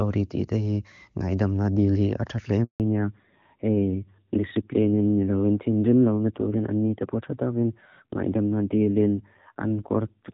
sawri tite hii, ngay damna dil hii atatle maina, hei disiplinean nilawin, tindrim lawin turin ani tapo tratakin, ngay damna dilin, ankor